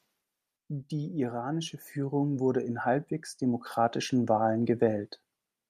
Die iranische Führung wurde in halbwegs demokratischen Wahlen gewählt.